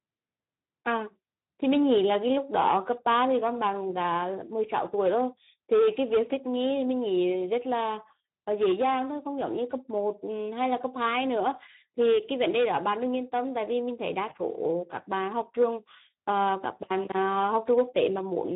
À, thì mình nghĩ là cái lúc đó cấp 3 thì con bạn cũng đã 16 tuổi rồi thì cái việc thích nghi thì mình nghĩ rất là ờ, dễ dàng thôi không giống như cấp một ừ, hay là cấp 2 nữa thì cái vấn đề đó bạn đừng yên tâm tại vì mình thấy đa số các bạn học trường ờ, các bạn ờ, học trường quốc tế mà muốn